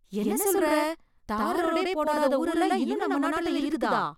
என்ன சொல்ற, தார் ரோடே போடாத ஊர் எல்லாம் இன்னும் நம்ம நாட்டுல இருக்குதா?